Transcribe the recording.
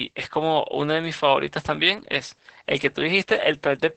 es como uno de mis favoritos también es el que tú dijiste, el Twilight